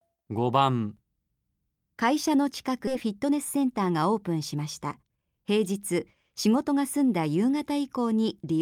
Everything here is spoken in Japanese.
5番会社の近くフィットネスセンターがオープンしました平日仕事が済んだ夕方以降に利